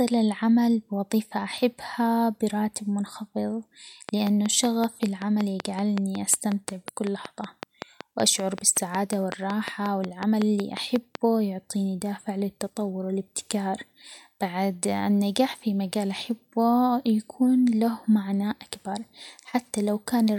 العمل بوظيفة أحبها براتب منخفظ؛ لأنه الشغف في العمل يجعلني استمتع بكل لحظة ،وأشعر بالسعادة والراحة، والعمل اللي أحبه يعطيني دافع للتطور، والابتكار ، بعد النجاح في مجال أحبه يكون له معنى أكبر حتى لو كان